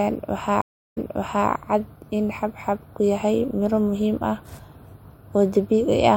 waxaa cad in xabxabxab yahay miro muhiim ah oo dabiici